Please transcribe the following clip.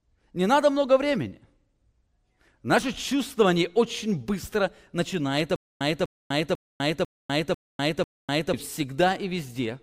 Не надо много времени. Наше чувствование очень быстро начинает всегда и везде,